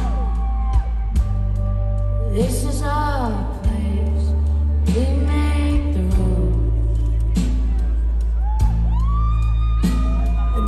This is our place. We make the rules. And